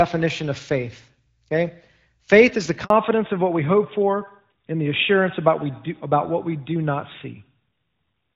definition of faith. Okay, faith is the confidence of what we hope for and the assurance about we do about what we do not see.